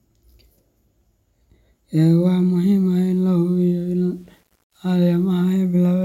waxaa muhiim ah in la hubiyo in caleemaha ay bilaabeen